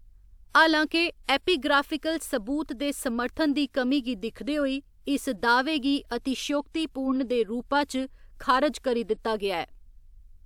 हालां के, एपिग्राफिकल सबूत दे समर्थन दी कमी गी दिखदे होई, इस दा‌‌ह्‌वे गी अतिशयोक्तिपूर्ण दे रूपा च खारज करी दित्ता गेआ ऐ।